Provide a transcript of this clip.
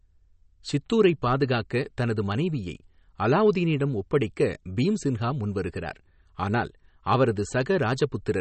சித்தூரைப் பாதுகாக்க தனது மனைவியை அலாவுதீனிடம் ஒப்படைக்க பீம்சின்ஹா முன்வருகிறார், ஆனால் அவரது சக ராஜபுத்திரர்கள்